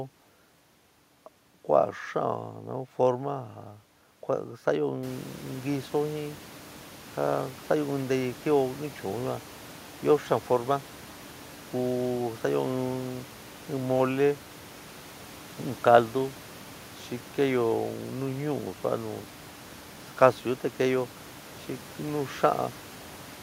kuaá xaán nu forma ja kua saáyo in guiso jin ka saáyo in ntéyu keo in chuún yuan ɨó xaán forma ku sa'ayo in mole in caldu xi keéyo nu ñuú suaá nu skásuyo te keéyo xi nu xa'án